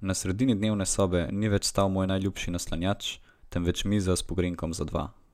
Na sredini dnevne sobe ni več stal moj najljubši naslanjač, temveč miza s pogrinjkom za dva.